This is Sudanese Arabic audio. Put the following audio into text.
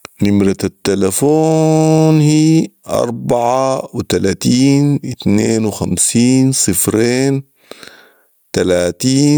نمرة التلفون هي اربعه وتلاتين اتنين وخمسين صفرين تلاتين